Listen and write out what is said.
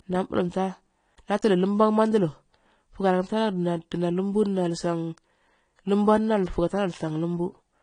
nanabulotaa natululambnandaulo fugalamtulo lalumlonlassan lumbbulansan lumbbo